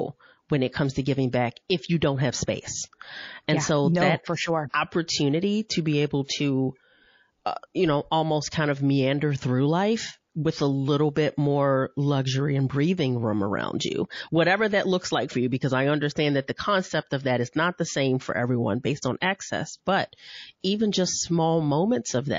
when it comes to giving back if you don't have space. And yeah, so no, that for sure opportunity to be able to uh, you know almost kind of meander through life with a little bit more luxury and breathing room around you, whatever that looks like for you, because I understand that the concept of that is not the same for everyone based on access, but even just small moments of